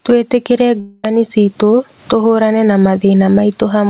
Twĩtĩkĩre ngũrani citu tũhũrane na mathĩna maitũ